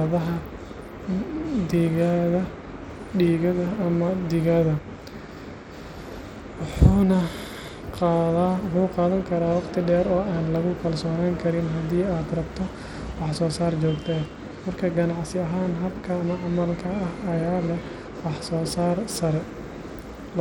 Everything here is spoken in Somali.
xaaladaha diiqada ama digada, wuxuuna qaadan karaa waqti dheer oo aan lagu kalsoonaan karin haddii aad rabto wax soo saar joogto ah. Marka, ganacsi ahaan, habka macmalka ah ayaa leh wax-soo-saar sare, la